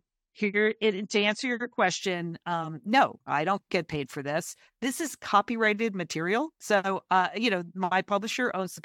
here it, to answer your question um, no i don't get paid for this this is copyrighted material so uh, you know my publisher owns the